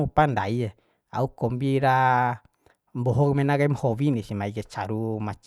ngupa ndaie au kombi ra mboho mena kaim howin desi mai kai caru maci